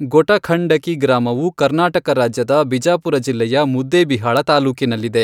ಗೊಟಖಂಡಕಿ ಗ್ರಾಮವು ಕರ್ನಾಟಕ ರಾಜ್ಯದ ಬಿಜಾಪುರ ಜಿಲ್ಲೆಯ ಮುದ್ದೇಬಿಹಾಳ ತಾಲ್ಲೂಕಿನಲ್ಲಿದೆ.